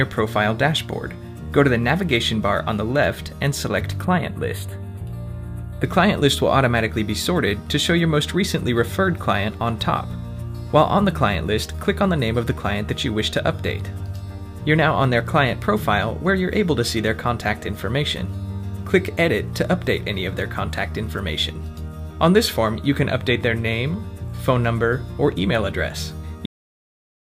your profile dashboard. Go to the navigation bar on the left and select Client List. The client list will automatically be sorted to show your most recently referred client on top. While on the client list, click on the name of the client that you wish to update. You're now on their client profile where you're able to see their contact information. Click Edit to update any of their contact information. On this form, you can update their name, phone number, or email address. You